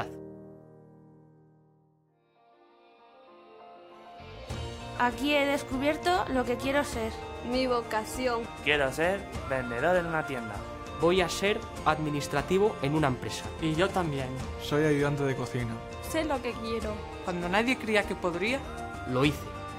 Aquí he descubierto lo que quiero ser. Mi vocación. Quiero ser vendedor en una tienda. Voy a ser administrativo en una empresa. Y yo también. Soy ayudante de cocina sé lo que quiero. Cuando nadie creía que podría, lo hice.